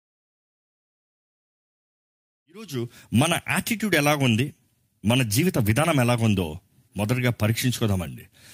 కలిగి మనం జీవించాలి అని ఈరోజు మన యాటిట్యూడ్ ఎలాగుంది మన జీవిత విధానం ఎలాగుందో మొదటిగా పరీక్షించుకోదామండి